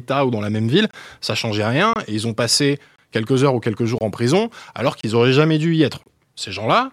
état ou dans la même ville, ça changeait rien et ils ont passé quelques heures ou quelques jours en prison alors qu'ils auraient jamais dû y être. Ces gens-là,